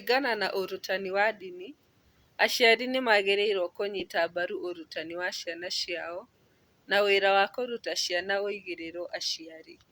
Kũringana na ũrutani wa ndini, aciari nĩ magĩrĩirũo kũnyita mbaru ũrutani wa ciana ciao, na wĩra wa kũruta ciana ũigĩirũo aciari